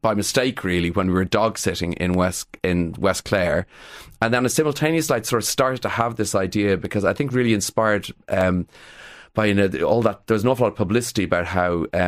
by mistake, really, when we were dog sitting in West in West Clare, and then a simultaneous light sort of started to have this idea because I think really inspired. Um, by you know, all that, there was an awful lot of publicity about how um,